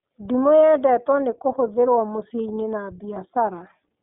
Ndimũ yendetwo nĩ kũhũthĩrwo mũciĩ na mbiacara